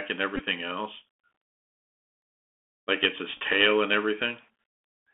and everything else. Like it's his tail and everything.